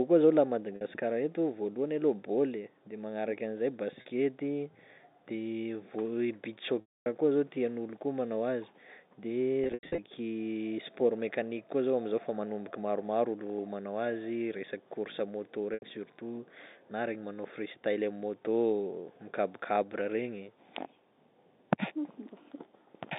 koa zao laha Madagasikara eto voalohany aloha bôly e, de magnaraky an'izay baskety, de vô- i beach soccer koa zao tian'olo koa manao azy, de resaky sport mekanika koa zao am'izao fa manomboky maromaro olo manao azy, resaky course moto regny surtout na regny manao free-style amy moto micab- cabre regny.